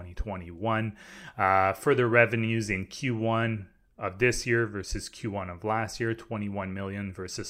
2021. Uh, further revenues in Q1 of this year versus Q1 of last year, 21 million versus